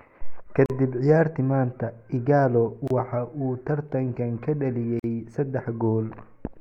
Kadib ciyaartii maanta, Ighalo waxa uu tartankan ka dhaliyay saddex gool.